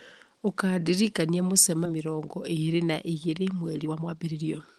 ũkandirikania mũcemanio mĩrongo ĩrĩ na igĩrĩ mweri wa mwambĩrĩrio